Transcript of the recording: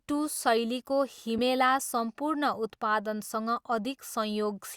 शैलीको हिम्मेला सम्पूर्ण उत्पादनसँग अधिक संयोगशील